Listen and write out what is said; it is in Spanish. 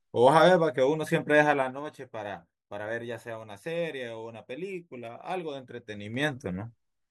O vas a ver, va, que uno siempre deja la noche para, para ver ya sea una serie o una película, algo de entretenimiento, ¿no?